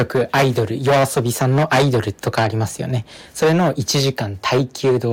曲アイドル yoasobi さんの「アイドル」とかありますよねそれの1時間耐久動